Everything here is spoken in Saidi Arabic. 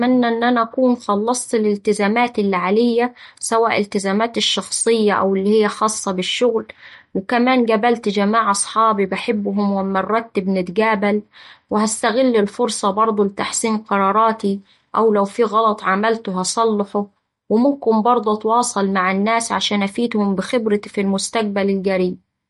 إن أنا أكون خلصت الالتزامات اللي عليا سواء التزاماتي الشخصية أو اللي هي خاصة بالشغل، وكمان قابلت جماعة أصحابي بحبهم وأما نرتب نتقابل وهستغل الفرصة برضه لتحسين قراراتي أو لو فيه غلط عملته هصلحه وممكن برضه أتواصل مع الناس عشان أفيدهم بخبرتي في المستقبل القريب.